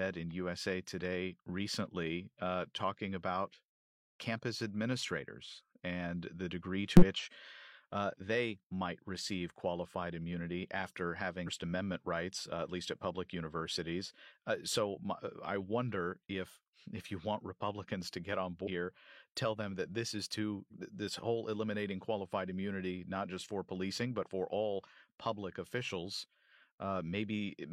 ed in USA Today recently uh, talking about campus administrators and the degree to which uh, they might receive qualified immunity after having First Amendment rights, uh, at least at public universities. Uh, so my, I wonder if if you want Republicans to get on board here, tell them that this is to this whole eliminating qualified immunity, not just for policing but for all public officials. Uh, maybe